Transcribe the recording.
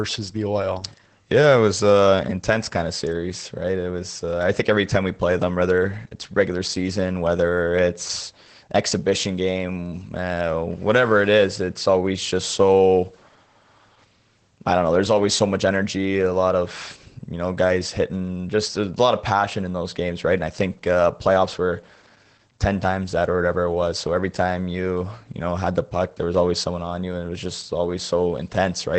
versus the Oil? Yeah, it was an uh, intense kind of series, right? It was. Uh, I think every time we play them, whether it's regular season, whether it's exhibition game, uh, whatever it is, it's always just so. I don't know. There's always so much energy, a lot of you know guys hitting, just a lot of passion in those games, right? And I think uh, playoffs were 10 times that or whatever it was. So every time you, you know, had the puck, there was always someone on you and it was just always so intense, right?